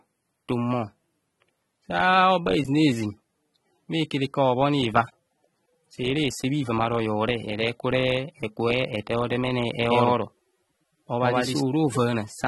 tunmor so ba ezinazin bhi karika obhoniva sere se bha ivan aro yore ere kure ekubho etor domene ehor obhazi soro vana